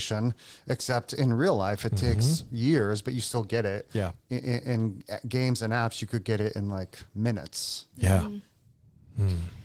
except in real life it mm-hmm. takes years, but you still get it. Yeah. In, in, in, games and apps, you could get it in like minutes. Yeah. mm Mm.